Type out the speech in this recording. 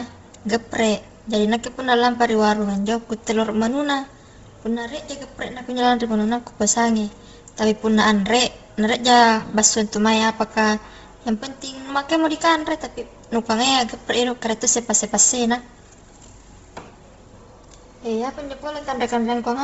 geprek, jadi nakke punna lampa a ri warung injo kutte rolo menuna, punna rieji geprekna kunjo lalang ri menuna kupesangi, tapi punna anre narie ja basso intu mae apakah yang penting makayyamo ni kanre tapi nu pangayya geprek iya do ka rie tosse passe-passena, apanjo pole kanre-kanreang ku angai